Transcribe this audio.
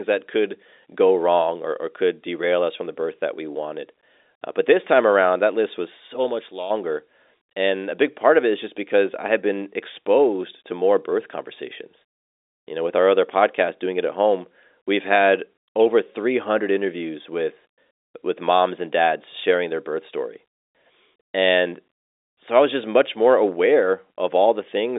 that could go wrong or, or could derail us from the birth that we wanted. Uh, but this time around, that list was so much longer. And a big part of it is just because I had been exposed to more birth conversations. You know, with our other podcast, Doing It at Home, we've had over 300 interviews with, with moms and dads sharing their birth story. And so I was just much more aware of all the things